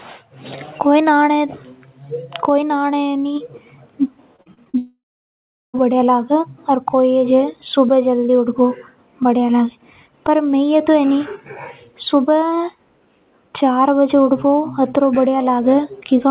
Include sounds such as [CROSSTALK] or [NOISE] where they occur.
कोई ना ए नी [HESITATION] बढ़िया लागे ओर कोई ये सुबह जल्दी उठने बढ़िया लागे। पर में तो ए नि सुबह चार बजे उठ बो घनों ज़्यादा बढ़िया लागे।